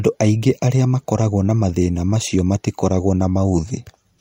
Andũ aingĩ arĩa makoragwo na mathĩna macio matikoragwo na maũthĩ.